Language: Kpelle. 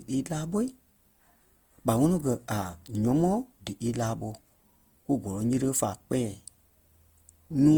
í láa ɓôi ɓa ŋɔnɔ kɛ́ a nyɔ̀mɔɔ dí ílaa ɓô. Kú gɔlɔŋ nyíti fá kpɛɛ